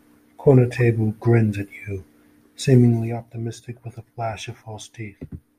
Corner Table grins at you, seemingly optimistic, with a flash of false teeth.